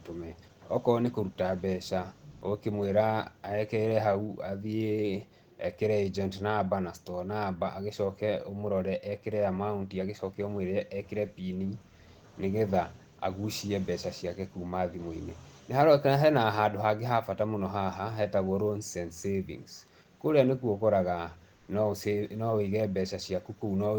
agĩtũme. Akorũo nĩ kũruta mbeca, ũgũkĩmwĩra ehere hau, athiĩ ekĩre agent number na store number, agĩcoke ũmũrore ekĩre amount agĩcoke ũmwĩre ekĩre pini nĩ getha agucie mbeca ciake kuuma thĩmũ-inĩ. Nĩ haronekana he na handũ hangĩ ha bata mũno haha hetagwo loans and savings. Kũria nĩkuo ũkoraga no ũige mbeca ciaku kũu ,no